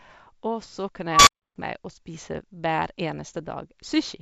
Og så kunne meg å spise hver eneste dag sushi.